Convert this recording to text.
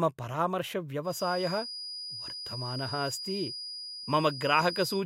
परामर्शव्यवसायः वर्धमानः अस्ति, मम ग्राहकसूची